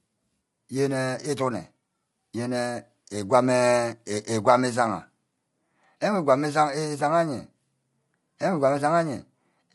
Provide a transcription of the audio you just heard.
abe ador atte yene. yene idune. nigwan nigwan ijaha. ke wor ígwan íjaha nwe.